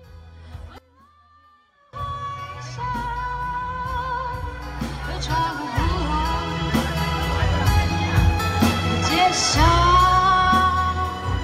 穿过古老，的街上，